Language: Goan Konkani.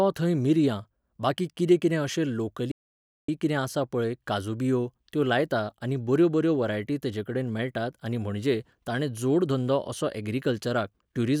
थंय मिरयां, बाकी कितें कितें अशें लोकली किदें आसा पळय काजू बिजू त्यो लायता आनी बऱ्यो बऱ्यो व्हरायटी तेजे कडेन मेळटात आनी म्हणजे, ताणे जोड धंदो असो एग्रिकल्चराक,